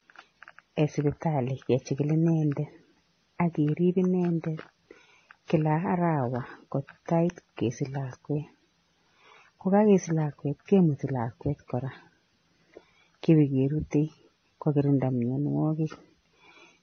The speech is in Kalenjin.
sipitali kechikil inendet ak kerip inendet kila arawa ko tait kesich lakwet. Kokakesich lakwet kemuti lakwet kora, kebekerute kokirinda mianwogik